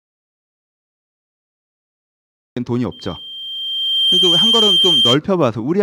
젊고 하기엔 돈이 없죠. 그러니까 한 걸음 좀 넓혀봐서 우리한테